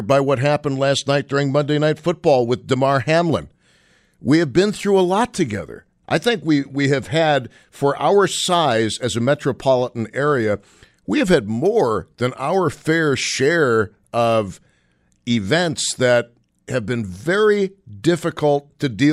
by what happened last night during Monday Night Football with Damar Hamlin. We have been through a lot together. I think we, we have had, for our size as a metropolitan area, we have had more than our fair share of events that have been very difficult to deal